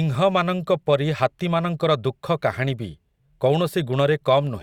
ସିଂହମାନଙ୍କ ପରି ହାତୀମାନଙ୍କର ଦୁଃଖ କାହାଣୀ ବି, କୌଣସି ଗୁଣରେ କମ୍ ନୁହେଁ